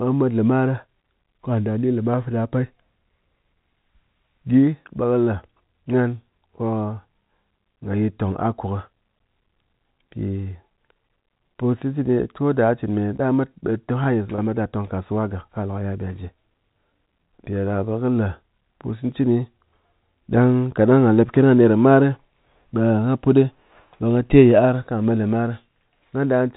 ghá met lɨmar ko ghá dɨm ghá ni lɨmar fana pet, gyi be le ghán ko ghá yit tong akuk mpi pus cɨn cɨni to da a cinme dang ghá mat be don highest be ghá met ko gha tong kasuwa gak ko ghá lok ghá yal beji, mpi dádaká bekɨ le pus cɨn cɨni ɗang kaɗang ghá lep kene ner mar be ghá putɗe be ghá te yit'ar ko ghá met lemar ghá dɨm ghá